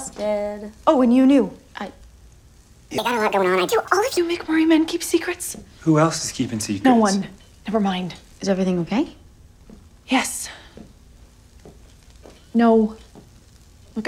Busted. Oh, and you knew? I... Yeah, got a lot going on. I... Do all of you McMurray men keep secrets? Who else is keeping secrets? No one. Never mind. Is everything okay? Yes. No. Look,